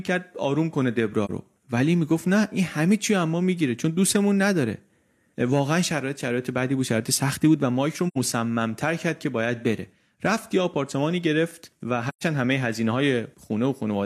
میکرد آروم کنه دبرا رو ولی میگفت نه این همه چی اما میگیره چون دوستمون نداره واقعا شرایط شرایط بعدی بود شرایط سختی بود و مایک رو تر کرد که باید بره رفت یه آپارتمانی گرفت و هرچند همه هزینه های خونه و خانواده